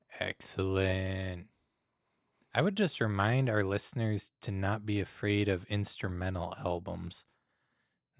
Excellent. I would just remind our listeners to not be afraid of instrumental albums.